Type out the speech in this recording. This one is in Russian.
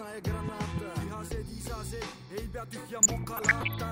граната Вихасед, исасед, ei pea tühja moka laata